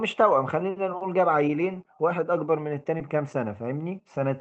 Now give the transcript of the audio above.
مش توأم خلينا نقول جاب عيلين واحد اكبر من التاني بكام سنة فاهمني سنتين